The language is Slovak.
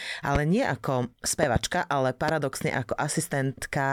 ale nie ako spevačka, ale paradoxne ako asistentka